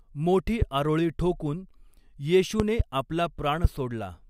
मोठी आरोळी ठोकून येशूने आपला प्राण सोडला.